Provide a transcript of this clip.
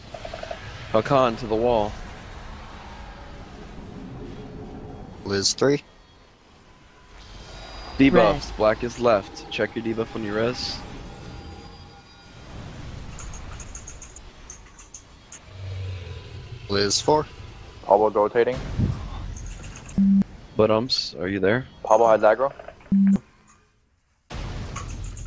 Hakan to the wall. Liz 3. Debuffs. Black is left. Check your debuff when you res. Liz 4. Pablo rotating. But umps, are you there? Pablo has aggro.